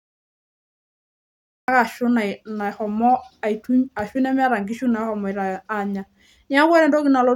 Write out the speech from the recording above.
ashu nashomo aituny nemeata inkishu nashomoita aanya. Neaku ore entoki nalotu